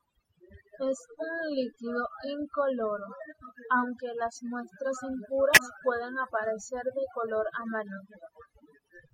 Es un líquido incoloro, aunque las muestras impuras pueden aparecer de color amarillo.